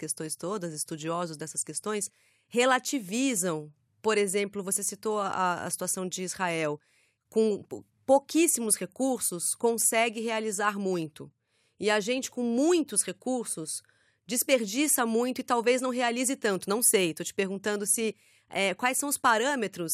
questões todas, estudiosos dessas questões, relativizam, por exemplo, você citou a, a situação de Israel, com pouquíssimos recursos consegue realizar muito. E a gente, com muitos recursos, desperdiça muito e talvez não realize tanto. Não sei, estou te perguntando se é, quais são os parâmetros